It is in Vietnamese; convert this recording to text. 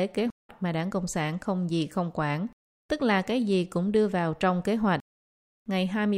kế hoạch mà đảng Cộng sản không gì không quản, tức là cái gì cũng đưa vào trong kế hoạch. Ngày 27